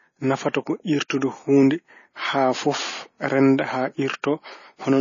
nafata ko iirtude huunde haa fof rennda, haa iirto hono